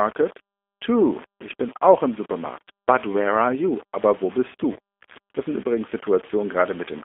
supermarket too. Ich bin auch im Supermarkt. But where are you? Aber wo bist du? Das sind übrigens Situationen gerade mit dem